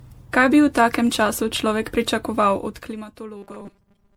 Kaj bi v takem času človek pričakoval od klimatologov?